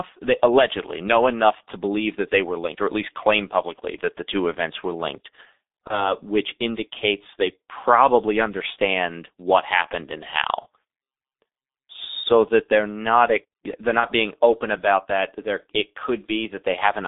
They allegedly know enough to believe that they were linked, or at least claim publicly that the two events were linked, which indicates they probably understand what happened and how. So that they're not a, they're not being open about that. There, it could be that they have an